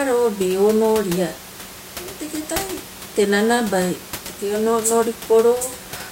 pagalobi onolia, eng teketai nanabai teke ono onolikolo,